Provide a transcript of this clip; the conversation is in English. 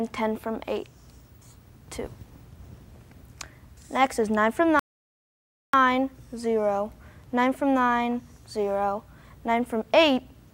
and 10 from 8, 2. Next is 9 from 9, 0, 9 from 9, 0, 9 from 8,